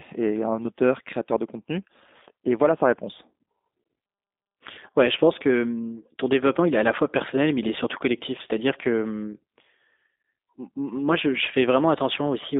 et un auteur créateur de contenu. Et voilà sa réponse. Ouais, je pense que hum, ton développement, il est à la fois personnel, mais il est surtout collectif. C'est-à-dire que hum, moi, je, fais vraiment attention aussi